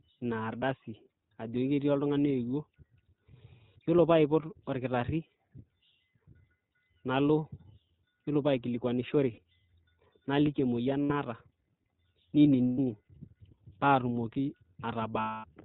ina ardasi ajoki ketii oltung'ani oyewuo yiolo paipot orkitarri nalo yiolo paikilikuanishore naliki emoyian naata ninining'u patumoki atabaa.